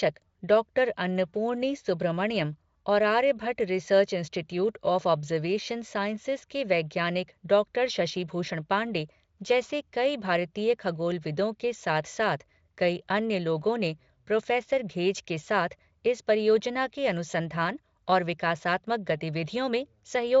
doctor Annapurni Subramaniam और Aryabhatta research institute of observation sciences के वैज्ञानिक डॉक्टर शशिभूषण पांडे, जैसे कई भारतीय खगोलविदों के साथ साथ कई अन्य लोगों ने प्रोफेसर घेज के साथ इस परियोजना के अनुसंधान और विकासात्मक गतिविधियों में सहयोग